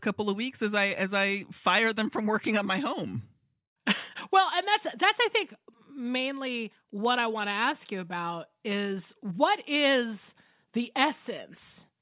couple of weeks as I as I fire them from working on my home. well, and that's that's I think mainly what I want to ask you about is what is the essence